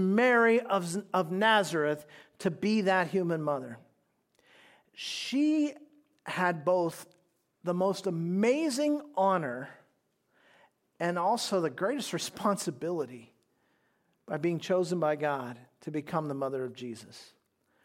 Mary of, of Nazareth to be that human mother. She had both the most amazing honor and also the greatest responsibility by being chosen by God to become the mother of Jesus.